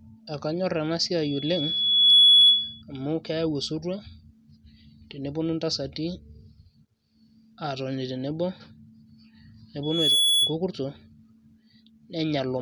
ekanyorr ena siai oleng amu keyau osotua teneponu intasati aatoni tenebo neponu aitobirr inkukurto nenya